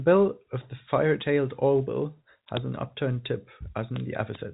bill of the fiery-tailed awlbill has an upturned tip, as in the avocets.